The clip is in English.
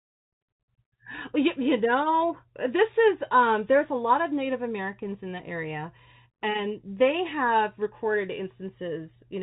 You, you know, this is um there's a lot of Native Americans in the area and they have recorded instances, you